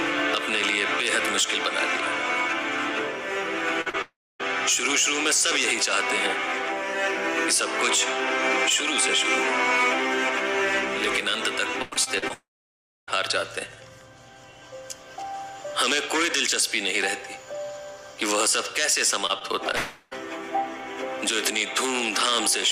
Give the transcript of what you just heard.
बेहद मुश्किल बना दिया शुरू शुरू में सब यही चाहते हैं कि सब कुछ शुरू से शुरू लेकिन अंत तक पहुंचते हार जाते हैं हमें कोई दिलचस्पी नहीं रहती कि वह सब कैसे समाप्त होता जो इतनी धूमधाम से